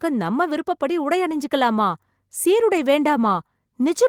நம்ம விருப்பப்படி உடை அணிஞ்சுக்கலாமா? சீருடை வேண்டாமா?